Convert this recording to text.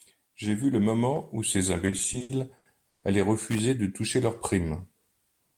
J’ai vu le moment où ces imbéciles allaient refuser de toucher leur prime!...